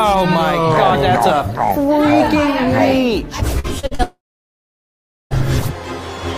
oh my god, that's a freaking leech. Should Dylan